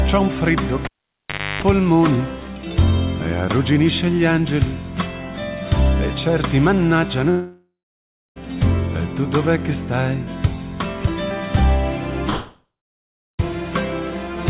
c'ha un freddo che polmoni e arrugginisce gli angeli e certi mannaggiano e tu dov'è che stai?